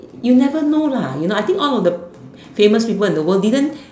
you never know lah you know I think all of the famous people in the world didn't